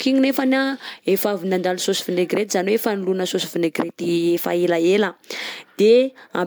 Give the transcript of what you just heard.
igny nefany anh efa avy nandalo saosy vinaigrety zany hoe efa nilona saosy vinaigrety efa elaela, de